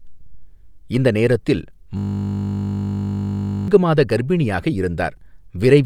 இந்த நேரத்தில் நான்கு மாத கர்ப்பிணியாக இருந்தார், விரைவில்